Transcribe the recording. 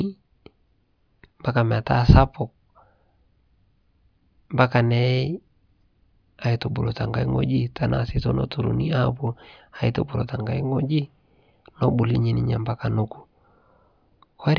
mpaka metaa sapuk mpaka neyai aituibulu tankai nghojii nebulunyee mpaka nokuu ore